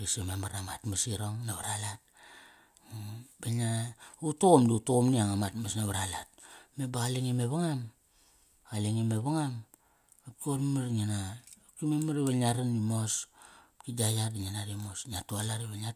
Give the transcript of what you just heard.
sam memar namat mas irong navara lat. ba ngia, ut tuqum di ut tuqum ni yanga mat mas navara lat. Me ba qale nge mevangam, qale nge mevangam, dopki qoir memar i ngi na, opki memar i ngia ran i mos. Opki gia yar di ngi nari mos. Ngia tualat ive ngia